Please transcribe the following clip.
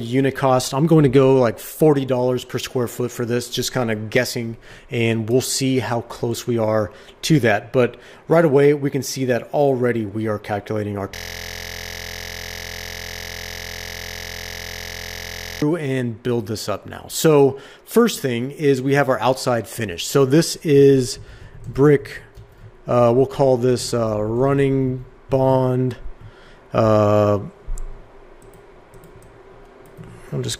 unit cost. I'm going to go like $40 per square foot for this, just kind of guessing, and we'll see how close we are to that. But right away, we can see that already we are calculating our total through and build this up now. So first thing is we have our outside finish. So this is brick, uh, we'll call this uh, running bond, uh, I'll just